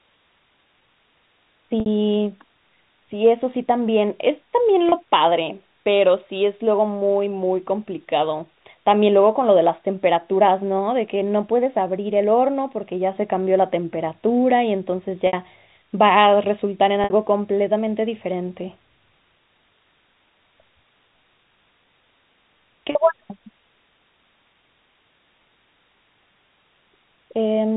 Sí, sí, eso sí también. Es también lo padre, pero sí es luego muy, muy complicado. También luego con lo de las temperaturas, ¿no? De que no puedes abrir el horno porque ya se cambió la temperatura y entonces ya va a resultar en algo completamente diferente. Qué bueno.